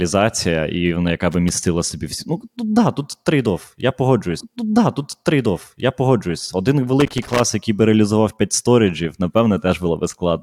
реалізація, і вона яка би містила собі всі. Ну да, тут трейдов. Я погоджуюсь. Один великий клас, який би реалізував 5 сторіджів, напевне, теж було би складно